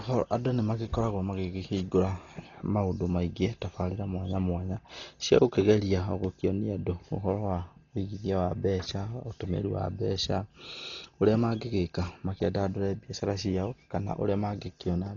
ho andũ nĩmagĩkoragwo magĩkĩhingũra maũndũ maingĩ, tabarĩra mwanya mwanya, ciagũkĩgeria gũkĩonia andũ ũhoro wa wũigithia wa mbeca, ũtũmĩri wa mbeca, ũrĩa mangĩgĩka makĩandandũre biacara ciao, kana ũrĩa mangĩkĩona